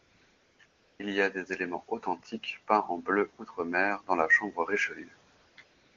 Il y a des éléments authentiques, peints en bleu outremer, dans la chambre Richelieu.